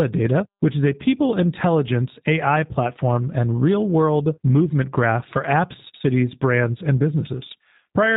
LotaData, which is a people intelligence AI platform and real world movement graph for apps, cities, brands, and businesses. Prior